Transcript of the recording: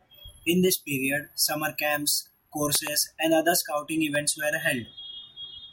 In this period, summer camps, courses and other Scouting events were held.